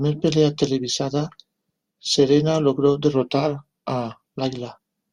primer pelea televisada, Serena logró derrotar a Layla.